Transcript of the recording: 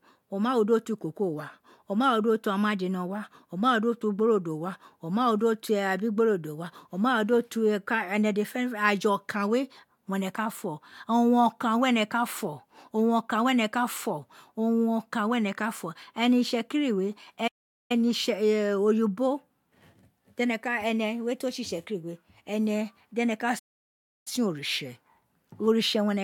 o ma wu di wo twokoko wa, o ma di wo twi omadino wa, oma wu di o tori abeugborodo wa, o ma nu do twi ka ene dede fenfene aju oku we wene la fo owun ok we wene ku fo owu oka we wene ka fo, owun oka we wene ka fo, ene itsekiri we ene ene to tse itsekiri we dene ta se on tsa oritse wene